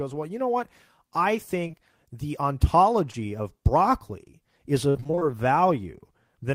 goes, Well, you know what? I think the ontology of broccoli is of more value than